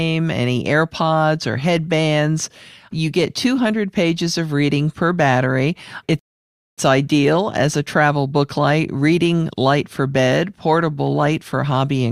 any AirPods or headbands. You get 200 pages of reading per battery. It's ideal as a travel book light, reading light for bed, portable light for hobby